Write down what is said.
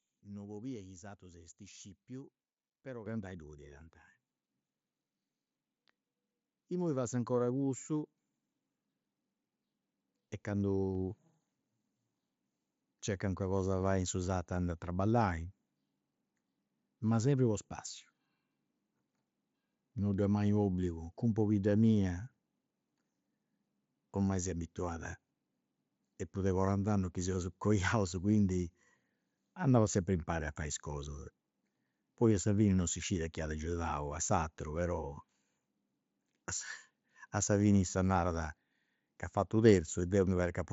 non 'olia is aterus essint scipiu, però cantai ddu podia cantai. Imui fatzu 'ncora cussu, e candu nc'est calincuna cosa de fai a su sartu andu a traballai, ma sempri po spassiu, non ddoi est mai obbligu, cun pobidda mia ormai s'est abituada, est prus de corant'annus chi seus coiaus quindi andaus sempri impari a fai is cosas, poi a sa fini non si scit chi apa agiudau a s'ateru però a sa fini issa narat ca at fatu unu terzu e deu mi parrit chi apu